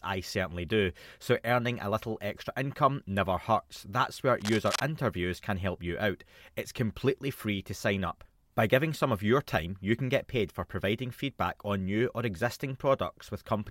I certainly do. So earning a little extra income never hurts. That's where User Interviews can help you out. It's completely free to sign up. By giving some of your time, you can get paid for providing feedback on new or existing products with companies